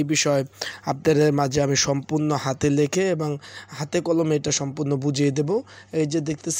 এই বিষয়ে আপনাদের মাঝে আমি সম্পূর্ণ হাতে লেখে এবং হাতে কলমে এটা সম্পূর্ণ বুঝিয়ে দেব এই যে দেখতেছেন